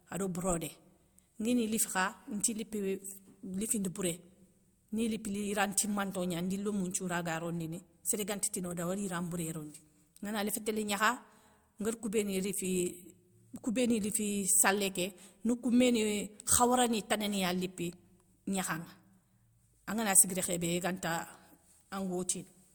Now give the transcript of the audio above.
ado brodé, nguéni lifi kha, nti lipi lifindi bouré, ni lipi yiran timanto gna ndi lémou nthiou raga rondini séré ganti tino da ori yiran mbouré rondi. Ngana léfi téli gnakha ngari kou béni lifi kou béni lifi salé ké ni kou méni khawra ni tana ni ya lipi gnakhaŋa angana sigui rékhé bé iganta an gotini.